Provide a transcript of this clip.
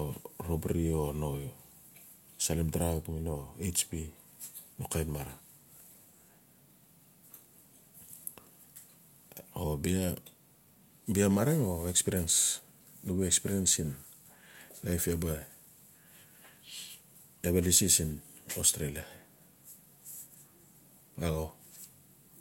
robri o no salim drug o hb no kain marang o experance iaa ba lasi siin austrailia axau.